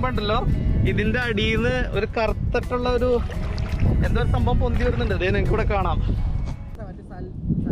ഉണ്ടല്ലോ ഇതിന്റെ അടിയിൽ നിന്ന് ഒരു കറുത്തിട്ടുള്ള ഒരു എന്തോ ഒരു സംഭവം പൊന്തി വരുന്നുണ്ട് ദേ നിങ്ങൾക്ക് ഇവിടെ കാണാം